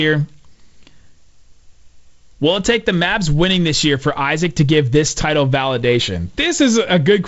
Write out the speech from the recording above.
here. Will it take the Mavs winning this year for Isaac to give this title validation? This is a good